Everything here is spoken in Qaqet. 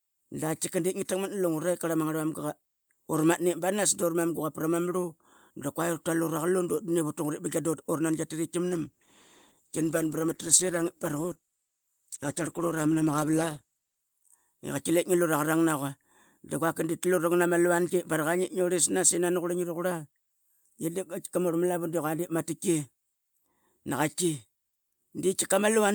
I qrlura ivit pama qaval da katkika di ngia takmat na lungra ip ma ngarlmamge ur matna banas dur mam qakapat ama marlu da qua ur tal ama kalun ip bingia du ranan qia tit ip tkia manam ip pra ma tras, irang ip barak ut. Tkikar qrlura mana ma qaval a. Katki lep ngi lu ra qrang naqua, guaka di tlu rangana qa ma luangi na qua baraka ngi ip agu rlisnas. I murl ma lavu di ama titki di katkika ma luanga